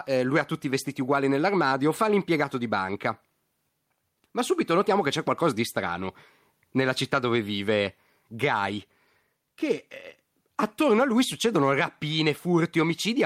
eh, lui ha tutti i vestiti uguali nell'armadio, fa l'impiegato di banca. Ma subito notiamo che c'è qualcosa di strano nella città dove vive Guy, che eh, Attorno a lui succedono rapine, furti, omicidi a